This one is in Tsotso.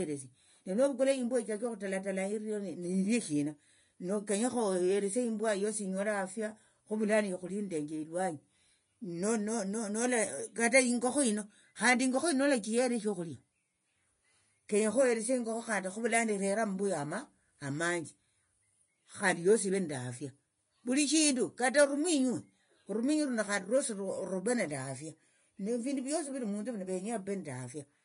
nenovukula imbwa ichache okhutalatala irio neilie shina nokenyekha ohesie imbwa yosi inyole afia khovulano ikhulindenje elwanyi kata ingokho hino khandi hino nolachihere shokhulia kenyekha oheresie ingokho khandi khovulano irere ammbuyu amanji khandi yosi ive nende afia vuli shindu kata oruminywi oruminywi runo khandi ruosi ruve nende afia nefinndu vyosi vili munthu vino vyenya vive nende afia.